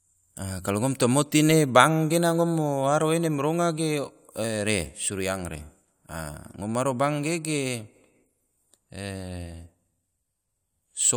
Kalo ngom toma moti ge bank ge waro ene ma ronga ge suru yang re, ngom waro bank ge